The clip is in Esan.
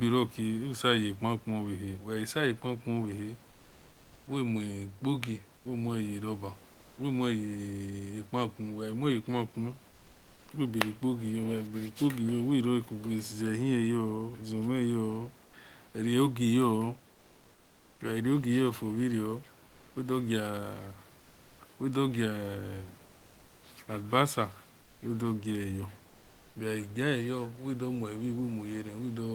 ubiro gie usa ye kpama ku obhehe-wel ghai sa-ye kpamahu obhe hel wil mui kpogi wil mue yi roba wil biri kpogi yu mil but wole kugbe wei ghai ye hie yor wil zu mhen yor wel mo gi yor wel ghai mo gi you fo bhi rio wu dor lubasa yor wel ghai gia le yor wil dor mue bhi-wimu yeran wil dor